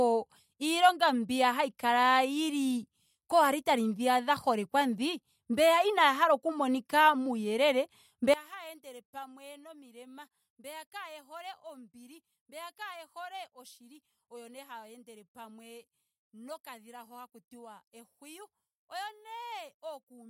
iilonga mbi hayi kala yili koo alitali dhiya dha holekwa dhi. Mbeya inaa hala oku monika muuyelele. mbeya haya endela pamwe nomilema. mbeya kaaya hole ombili. mbeya kaaya hole oshili oyo nee haya endele pamwe nokadhila ho haku tiwa ehwiyu oyo nee ookuume